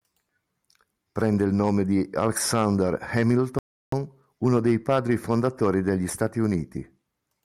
Prende il nome di Alexander Hamilton, uno dei Padri fondatori degli Stati Uniti.